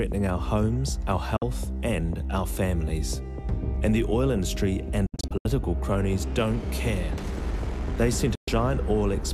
threatening our homes, our health, and our families. And the oil industry and its political cronies don't care. They sent giant oil